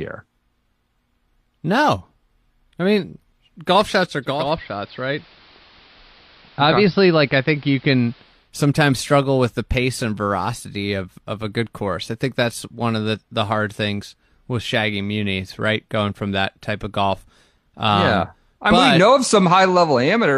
here? No, I mean, golf shots are golf shots, right? Okay. Obviously, like I think you can sometimes struggle with the pace and veracity of, of a good course. I think that's one of the, the hard things with Shaggy Muni's, right? Going from that type of golf. Um, yeah. I mean, we know of some high level amateurs,